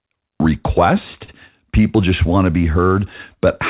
request. People just want to be heard, but